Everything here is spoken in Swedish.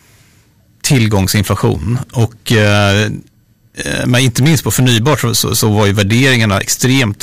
tillgångsinflation. Och, uh, men inte minst på förnybart så, så, så, var ju värderingarna extremt